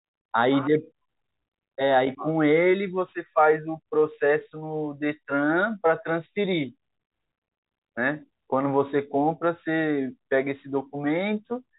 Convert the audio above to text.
Aí É, aí com ele você faz o processo no Detran para transferir, né? Quando você compra, você pega esse documento,